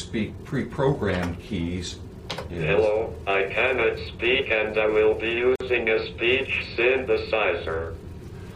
Speak pre-programmed keys Yes. Hello, I cannot speak and I will be using a speech synthesizer.